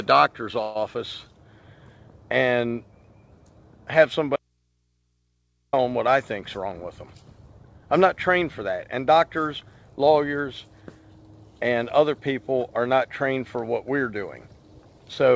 doctor's office and have somebody tell them what I think's wrong with them. I'm not trained for that. And doctors, lawyers, and other people are not trained for what we're doing. So